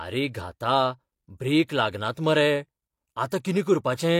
आरे घाता, ब्रेक लागनात मरे. आतां कितें करपाचें?